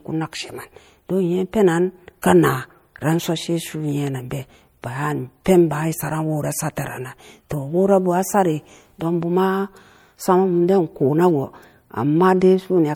kunag sheman don nye penan kanaranso sai su'u nyenan been bayani penbon esaran wora satern nan to warabo asari donbuma sama mumden koon-nago amma dai su'a